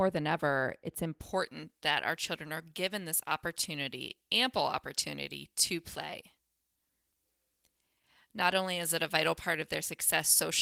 than ever, it's important that our children are given this opportunity, ample opportunity to play. Not only is it a vital part of their success